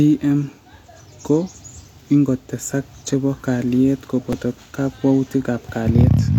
GM = Ingotesak che po kaalyeet kobooto kakwautigap kaalyeet